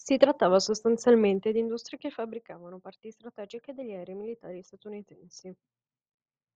Si trattava sostanzialmente di industrie che fabbricavano parti strategiche degli aerei militari statunitensi.